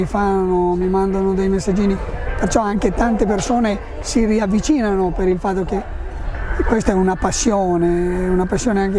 fanno, mi mandano dei messaggini, perciò anche tante persone si riavvicinano per il fatto che questa è una passione, una passione anche